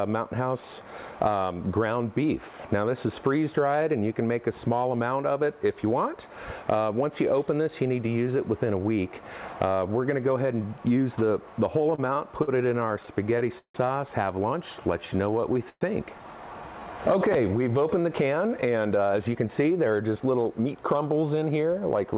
Mountain House um, ground beef. Now this is freeze dried and you can make a small amount of it if you want. Uh, once you open this you need to use it within a week. Uh, we're going to go ahead and use the, the whole amount, put it in our spaghetti sauce, have lunch, let you know what we think. Okay, we've opened the can, and uh, as you can see, there are just little meat crumbles in here, like